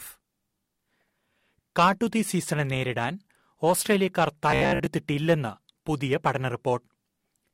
കാട്ടുതീ സീസണെ നേരിടാൻ ഓസ്ട്രേലിയക്കാർ തയ്യാറെടുത്തിട്ടില്ലെന്ന് പുതിയ പഠന റിപ്പോർട്ട്